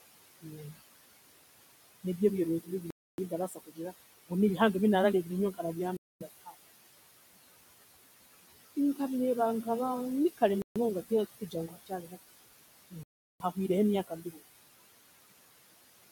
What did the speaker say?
Nibyebyo ebintu bibiri ebi ndabaasa kugira ngu nibihango ebinaarareebire nyowe nkareeba byambeera bihango. Nkabireeba nkaba, nikare munonga tikugira ngu hakyari hati, hahwireho emyaka mbireebire.